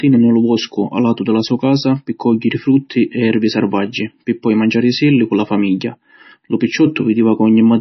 ni lu voscu a latu di la so casa pi cogghiri frutti e ervi sarvaggi pi poi manciarisilli cu la famigghia. Lu picciottu vidiva ca ogni